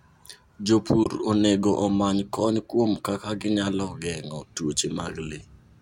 Jopur onego omany kony kuom kaka ginyalo geng'o tuoche mag le.